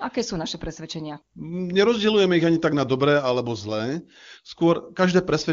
aké sú naše presvedčenia? Nerozdeľujeme ich ani tak na dobré alebo zlé. Skôr každé